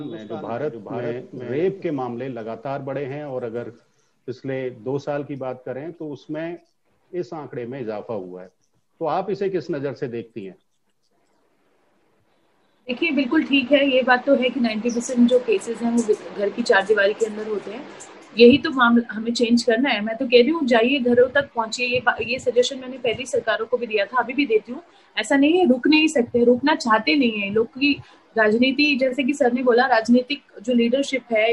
हिंदुस्तान में जो भारत में रेप के मामले लगातार बढ़े हैं और अगर पिछले दो साल की बात करें तो उसमें इस आंकड़े में इजाफा हुआ है तो आप इसे किस नज़र से देखती हैं देखिए बिल्कुल ठीक है ये बात तो है कि 90 परसेंट जो केसेस हैं वो घर की चार दीवारी के अंदर होते हैं यही तो मामला हमें चेंज करना है मैं तो कह रही हूँ जाइए घरों तक पहुंचिए ये ये सजेशन मैंने पहली सरकारों को भी दिया था अभी भी देती हूँ ऐसा नहीं है रुक नहीं सकते रुकना चाहते नहीं है लोग की राजनीति जैसे कि सर ने बोला राजनीतिक जो लीडरशिप है